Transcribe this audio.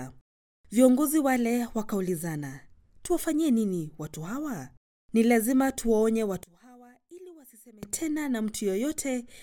Viongozi wale wakaulizana, tuwafanyie nini watu hawa? Ni lazima tuwaonye watu hawa ili wasiseme tena na mtu yoyote